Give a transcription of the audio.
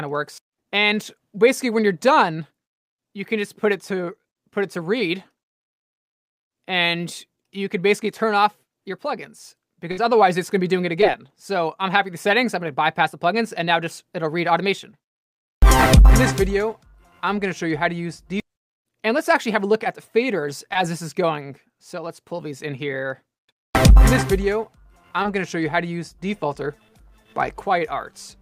of works. And basically when you're done, you can just put it to put it to read and you could basically turn off your plugins because otherwise it's going to be doing it again. So I'm happy with the settings. I'm going to bypass the plugins and now just it'll read automation. In this video, I'm going to show you how to use these and let's actually have a look at the faders as this is going. So let's pull these in here. In this video, I'm gonna show you how to use Defaulter by Quiet Arts,